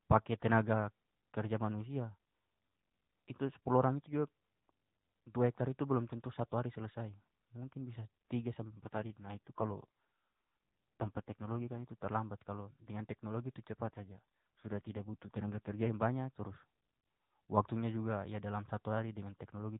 pake tenaga kerja manusia itu sepuluh orang itu juga dua hektar itu belum tentu satu hari selesai. Mungkin bisa tiga sampai empat hari. Nah, itu kalo tampa teknologi kan itu terlambat kalo dengan teknologi tu cepat saja. Sudah tidak butuh tenaga kerja yang banyak trus waktunya juga ya dalam satu hari dengan teknologi